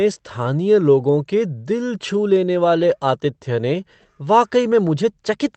में स्थानीय लोगों के दिल छू लेने वाले आतिथ्य ने वाकई में मुझे चकित